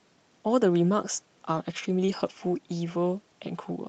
all the remarks are extremely hurtful evil and cruel